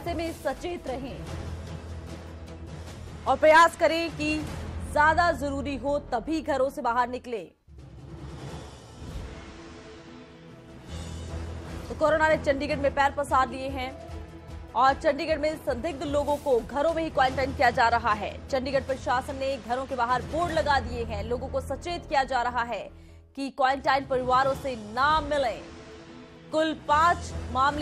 ऐसे में सचेत रहें और प्रयास करें कि ज्यादा जरूरी हो तभी घरों से बाहर निकले तो कोरोना ने चंडीगढ़ में पैर पसार लिए हैं और चंडीगढ़ में संदिग्ध लोगों को घरों में ही क्वारंटाइन किया जा रहा है चंडीगढ़ प्रशासन ने घरों के बाहर बोर्ड लगा दिए हैं लोगों को सचेत किया जा रहा है कि क्वारंटाइन परिवारों से ना मिलें कुल पांच मामले